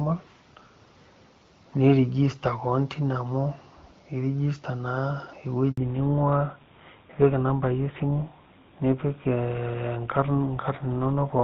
nirigista kewon tine amu irigistaa naa ewueji ning'uaa nipik inambai esimu nipik ee enkar inkar inonok